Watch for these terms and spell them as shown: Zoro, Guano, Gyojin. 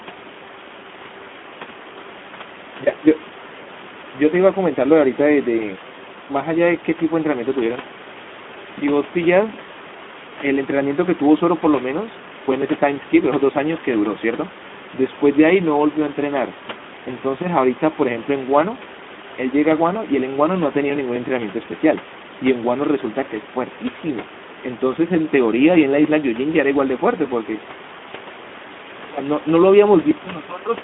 Ya, yo, yo te iba a comentar lo de ahorita de, de, más allá de qué tipo de entrenamiento tuvieron. Si vos pillas el entrenamiento que tuvo Soro por lo menos, fue en ese time skip, esos dos años que duró, ¿cierto? Después de ahí no volvió a entrenar. Entonces ahorita, por ejemplo, en Guano, él llega a Guano y él en Guano no ha tenido ningún entrenamiento especial. Y en Guano resulta que es fuertísimo. Entonces, en teoría y en la isla Gyojin ya era igual de fuerte porque, o sea, no, no lo habíamos visto nosotros,